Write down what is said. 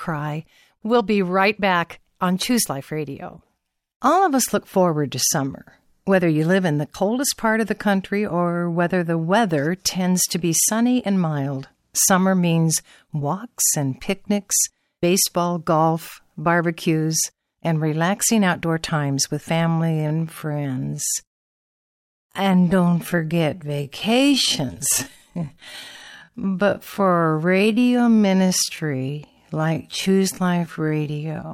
Outcry. We'll be right back on Choose Life Radio. All of us look forward to summer. Whether you live in the coldest part of the country or whether the weather tends to be sunny and mild, Summer means walks and picnics, baseball, golf, barbecues, and relaxing outdoor times with family and friends. And don't forget vacations. but for a radio ministry like Choose Life Radio,